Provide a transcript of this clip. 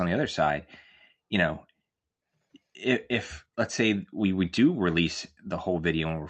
on the other side. You know, if, if let's say we, we do release the whole video and we're